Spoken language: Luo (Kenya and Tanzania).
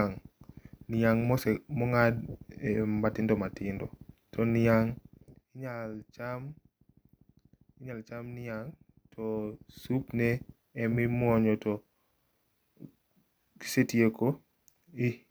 niang' monga'di matindo matindo, to niang' inyal cham inyalo cham niang' to supne emimunyo to kisetieko to